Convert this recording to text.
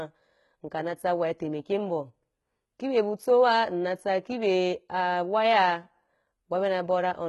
nka natsa bu’a itamaki ba. Ki be butso wa nnatsa ki be awaya, wa’a be na bu’ra